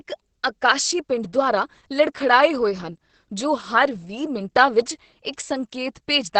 ਇੱਕ ਆਕਾਸ਼ੀ ਪਿੰਡ ਦੁਆਰਾ ਲੜਖੜਾਏ ਹੋਏ ਹਨ ਜੋ ਹਰ ਵੀਹ ਮਿੰਟਾਂ ਵਿੱਚ ਇੱਕ ਸੰਕੇਤ ਭੇਜਦਾ